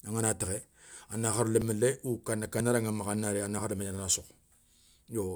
angana tékhé, a na kharlémé léye ou kanara nga makha a na kharlémé léye a na sokho. Yo